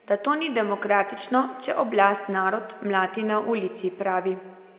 Da to ni demokratično, če oblast narod mlati na ulici, pravi.